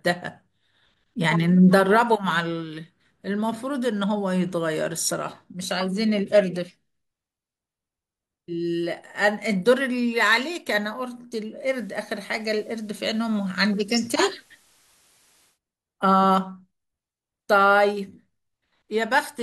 قدها يعني ندربهم على ال- المفروض ان هو يتغير الصراحه مش عايزين القرد ال- أن- الدور اللي عليك انا قلت القرد اخر حاجه القرد في عينهم عندك انت اه طيب يا بخت